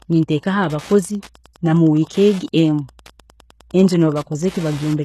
nintekaho abakozi na mu week egi emu enju nibaba bakozire ki, bajyombekere